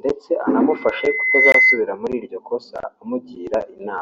ndetse anamufashe kutazasubira muri iryo kosa amugira inama